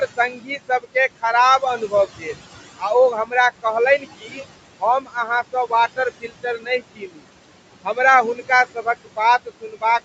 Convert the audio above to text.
सङ्गीसभकेँ खराब अनुभव भेल आ ओ हमरा कहलनि कि हम अहाँसँ वाटर फिल्टर नहि कीनू। हमरा हुनका सभक बात सुनबाक